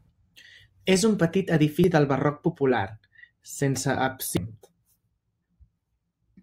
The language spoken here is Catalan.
És un petit edifici del barroc popular, sense absis exempt.